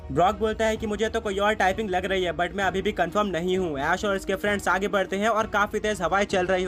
Brock बोलता है कि मुझे तो कोई और टाइपिंग लग रही है बट मैं अभी भी कंफर्म नहीं हूँ ऐश और उसके फ्रेंड्स आगे बढ़ते हैं और काफी तेज हवाएं चल रही